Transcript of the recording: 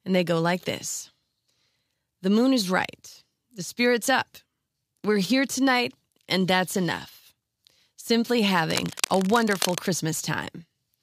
and they go like this The moon is right, the spirit's up, we're here tonight, and that's enough. Simply having a wonderful Christmas time.